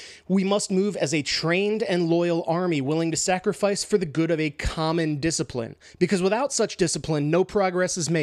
we must move as a trained and loyal army willing to sacrifice for the good of a common discipline, because without such discipline, no progress is